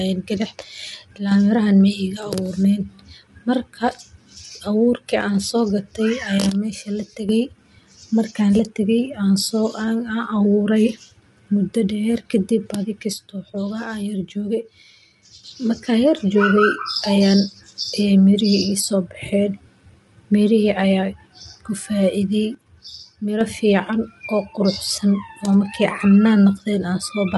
kalix , ila mirahan maigu aburnen, marka aburki aan so gatay ayan mesha latagay . Markan latagey an aburey mudo dher kadib , adhi kisto xogaha an yara joge markan yar joge ay mirihi so behen mirihi ayan ku faidey ,mira fican oo qurux san oo markey canan noqden so